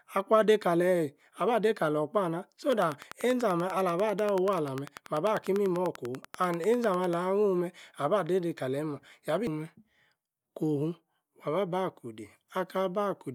akwuan dei-kaleyi, abah-dei-kalor-kpaah nah, so-that einzi-ameh allah-ba dawi-walla-meh, wuaba-ki-imimor kowu. and-einzi-ameh- alah nhun-meh. abah-dei-dei kaleyi imor, yabi mm. kowu, waba-bah-ko-odey, aka-ba ko-odey